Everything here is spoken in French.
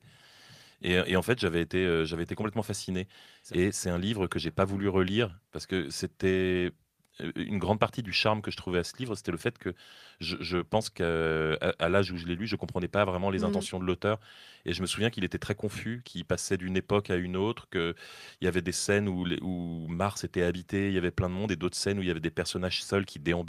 Et, en fait, j'avais été, euh, été complètement fasciné. Et c'est un livre que j'ai pas voulu relire parce que c'était euh, une grande partie du charme que je trouvais à ce livre, c'était le fait que je, pense qu'à euh, l'âge où je l'ai lu, je ne comprenais pas vraiment les mhm. intentions de l'auteur. Et je me souviens qu'il était très confus, qu'il passait d'une époque à une autre, qu'il y avait des scènes où, Mars était habité, il y avait plein de monde, et d'autres scènes où il y avait des personnages seuls qui